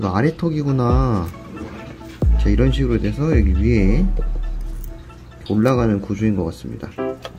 이거 아래턱이구나 자 이런 식으로 돼서 여기 위에 올라가는 구조인 것 같습니다